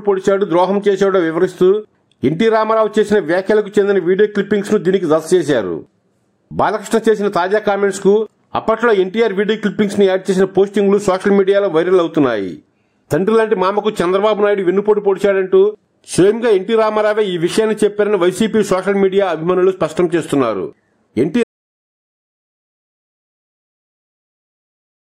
పొడిచాడు ద్రోహం చేశాడో వివరిస్తూ ఎన్టీ రామారావు చేసిన వ్యాఖ్యలకు చెందిన వీడియో క్లిప్పింగ్స్ ను దీనికి జత చేశారు బాలకృష్ణ చేసిన తాజా కామెంట్స్ కు అప్పట్లో ఎన్టీఆర్ వీడియో క్లిప్పింగ్స్ ని యాడ్ చేసిన పోస్టింగ్లు సోషల్ మీడియాలో వైరల్ అవుతున్నాయి తండ్రి లాంటి మామకు చంద్రబాబు నాయుడు వెన్నుపోటు పొడిచాడంటూ స్వయంగా ఎన్టీ రామారావే ఈ విషయాన్ని చెప్పారని వైసీపీ సోషల్ మీడియా అభిమానులు స్పష్టం చేస్తున్నారు ఎన్టీ